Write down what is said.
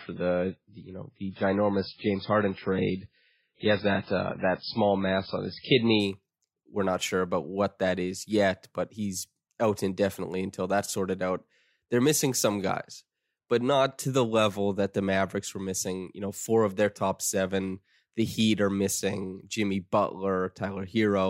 the, you know the ginormous James Harden trade. He has that uh, that small mass on his kidney. We're not sure about what that is yet, but he's out indefinitely until that's sorted out. They're missing some guys but not to the level that the Mavericks were missing, you know, four of their top seven. The Heat are missing Jimmy Butler, Tyler Herro.